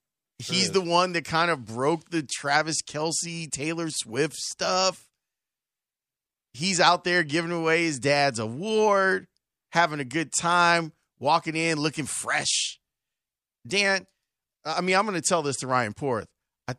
He's mm. the one that kind of broke the Travis Kelce, Taylor Swift stuff. He's out there giving away his dad's award, having a good time, walking in looking fresh. Dan, I mean, I'm going to tell this to Ryan Porth. I